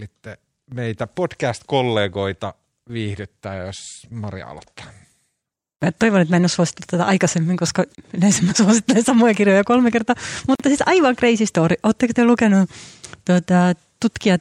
meitä podcast-kollegoita viihdyttää, jos Maria aloittaa? Mä toivon, että mä en ole suosittu tätä aikaisemmin, koska yleensä mä suosittelen samoja kirjoja kolme kertaa. Mutta siis aivan crazy story. Oletteko te lukenut tuota, tutkija